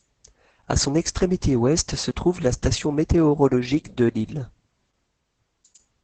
À son extrémité ouest se trouve la station météorologique de l'île.